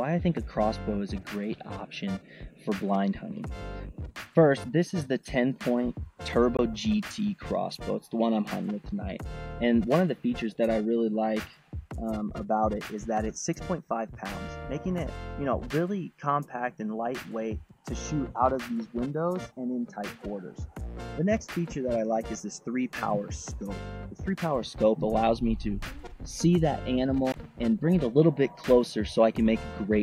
why I think a crossbow is a great option for blind hunting. First, this is the TenPoint Turbo GT crossbow. It's the one I'm hunting with tonight. And one of the features that I really like um, about it is that it's 6.5 pounds, making it, you know, really compact and lightweight to shoot out of these windows and in tight quarters. The next feature that I like is this three power scope. The three power scope allows me to see that animal and bring it a little bit closer so I can make a great